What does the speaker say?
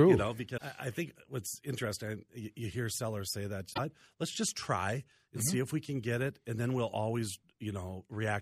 You know because. I think what's interesting, you hear sellers say that, what, let's just try and mm-hmm. see if we can get it, and then we'll always, you know, react